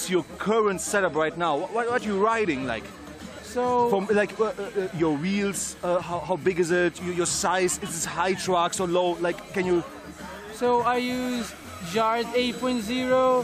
your current setup right now? What, what, are you riding like? So from like uh, uh, uh your wheels, uh, how, how big is it? Your, your size? Is it high trucks or low? Like, can you? So I use Jart 8.0,